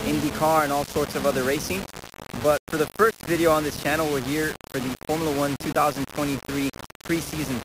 IndyCar, and all sorts of other racing. But for the first video on this channel, we're here for the Formula One 2023 preseason